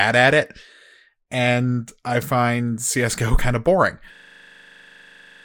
at it. And I find CSGO kind of boring.